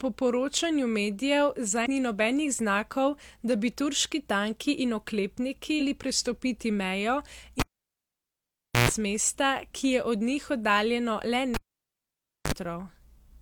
po poročanju medijev ni nobenih znakov, da bi turški tanki in oklepniki prestopiti mejo mesta, ki je od njih oddaljeno le metrov.